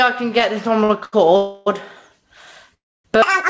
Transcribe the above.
I can get this on record. But um, I'm going